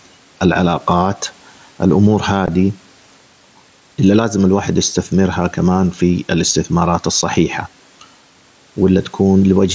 العلاقات، الأمور هذه إلا لازم الواحد يستثمرها كمان في الاستثمارات الصحيحة، ولا تكون لوجه